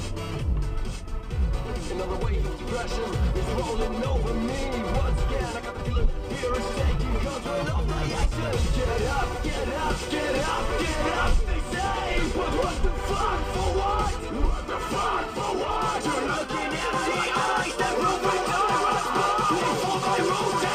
another wave of depression is rolling over me once again. I got the feeling fear is